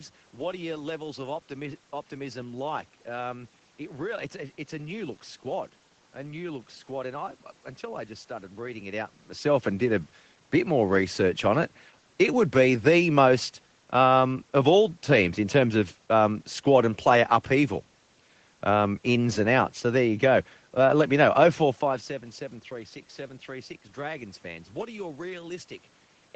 What are your levels of optimi- optimism like? Um, it really, it's a, it's a new look squad a new look squad. And I, until I just started reading it out myself and did a bit more research on it, it would be the most um, of all teams in terms of um, squad and player upheaval, um, ins and outs. So there you go. Uh, let me know Oh four five seven seven three six seven three six. Dragons fans, what are your realistic